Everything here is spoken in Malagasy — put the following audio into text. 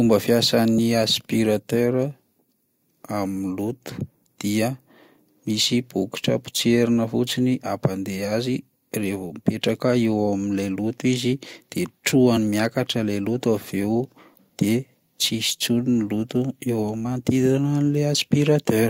fomba fiasan'ny aspiratera amin'ny loto dia misy bokotra potserina fotsiny hampandeha azy raha vao mipetraka amin'ilay loto izy de trohany miakatra lay loto avy eo de tsisy tsony ny loto eo amin'ny manodidina an'ilay aspiratera.